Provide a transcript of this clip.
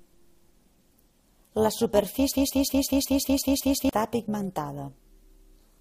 La superfície està pigmentada.